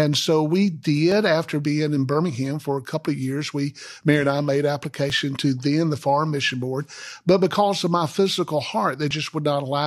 And so we did after being in Birmingham for a couple of years, we, Mary and I made application to then the Foreign Mission Board, but because of my physical heart, they just would not allow